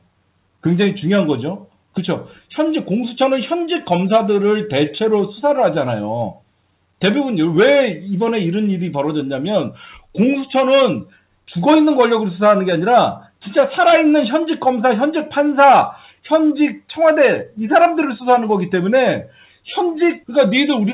굉장히 중요한 거죠. 그렇죠. 현직 공수처는 현직 검사들을 대체로 수사를 하잖아요. 대부분 왜 이번에 이런 일이 벌어졌냐면 공수처는 죽어 있는 권력으로 수사하는 게 아니라 진짜 살아있는 현직 검사, 현직 판사, 현직 청와대 이 사람들을 수사하는 거기 때문에 현직 그러니까 너희들 우리가